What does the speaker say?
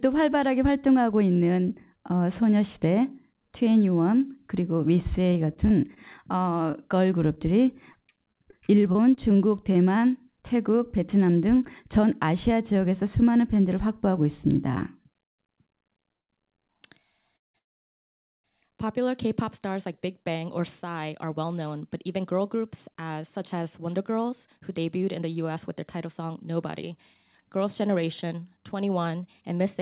활발하게 활동하고 있는 어, 소녀시대, 21, 그리고 위스에이 같은 어, 걸그룹들이 일본, 중국, 대만, 태국, 베트남 아시아 지역에서 수많은 팬들을 확보하고 있습니다. Popular K-pop stars like Big Bang or Psy are well known, but even girl groups as, such as Wonder Girls, who debuted in the US with their title song Nobody, Girls' Generation, 21, and Miss